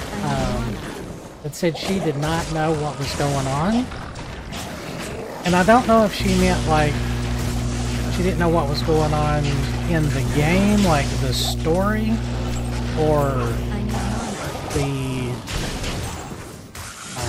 um, that said she did not know what was going on. And I don't know if she meant like she didn't know what was going on in the game, like the story, or the